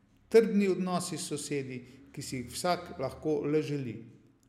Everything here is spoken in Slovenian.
Trdni odnosi s sosedi, ki si jih vsak lahko le želi!